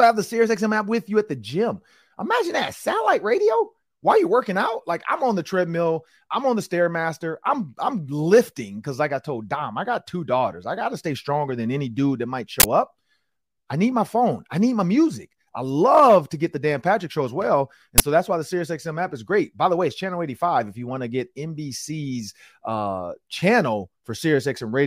have the Sirius XM app with you at the gym. Imagine that satellite radio while you're working out. Like I'm on the treadmill, I'm on the stairmaster, I'm I'm lifting because, like I told Dom, I got two daughters. I got to stay stronger than any dude that might show up. I need my phone. I need my music. I love to get the Dan Patrick show as well. And so that's why the SiriusXM app is great. By the way, it's channel 85 if you want to get NBC's uh, channel for SiriusXM radio,